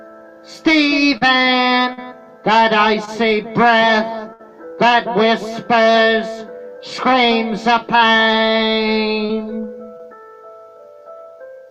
Steven, that I see breath that whispers, screams of pain.